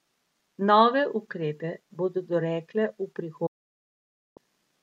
Nove ukrepe bodo dorekle v prihodnjih